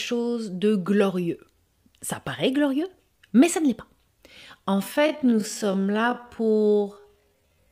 chose de glorieux. Ça paraît glorieux, mais ça ne l'est pas. En fait, nous sommes là pour